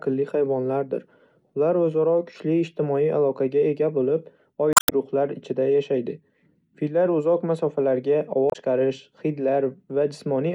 aqlli hayvonlardir. Ular o'zaro kuchli ijtimoiy aloqaga ega bo'lib, guruhlar ichida yashaydi. Fillar uzoq masofalarga ovoz chiqarish, hidlar va jismoniy